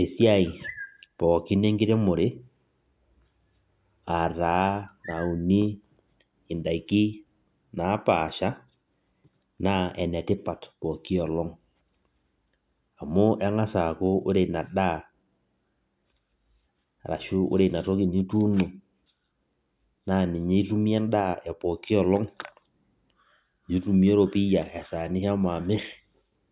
esiai pookin enkiremore aa taa nauni indaikin napaasha naa enetipat pookin olong amu eng'as aaku ore ina daa arashu ore ina toki nituuno naa ninye itumie endaa epooki olong, nitumie eropiyia esaa nishomo amirr